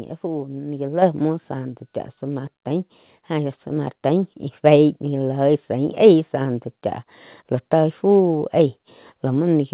áh fu ni já le muo santo chá san martin tsi santo cháh já loi lá muo ni gá cha lain áh fú ni gá léu muo santo cháh san martin. Jaín san martin, ih feí já sáin aí santo chá la tói fu aíh la mú ni a